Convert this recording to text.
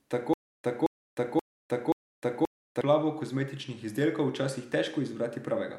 Tako poplavo kozmetičnih izdelkov včasih težko izbrati pravega.